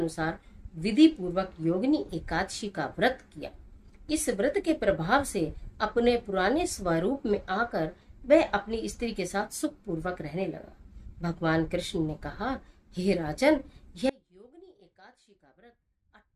अनुसार विधि पूर्वक योगिनी एकादशी का व्रत किया इस व्रत के प्रभाव से अपने पुराने स्वरूप में आकर वह अपनी स्त्री के साथ सुख पूर्वक रहने लगा भगवान कृष्ण ने कहा हे राजन यह